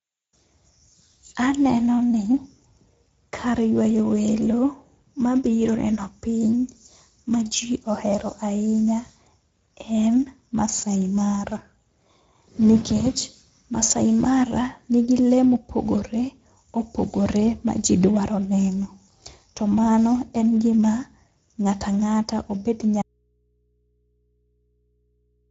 Aneno ni kar ywayo welo ma biro neno piny ma ji ohero ahinya en Maasai Mara. Nikech Maasai Mara nigi lee mopogore opogore ma ji dwaro neno, to mano en gima ng'ata ng'ata obed